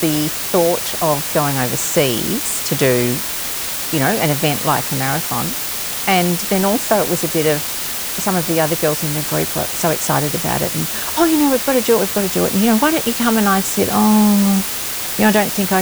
the thought of going overseas to do, you know, an event like a marathon. And then also it was a bit of some of the other girls in the group were so excited about it and, oh, you know, we've got to do it, we've got to do it. And, you know, why don't you come? And I said, oh, you know, I don't think I